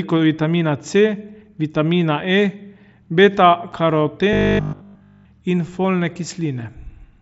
veliko vitamina C, vitamina E, betakarotena in folne kisline.